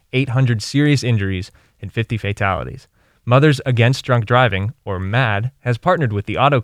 800 serious injuries, and 50 fatalities. Mothers Against Drunk Driving, or MADD, has partnered with the Auto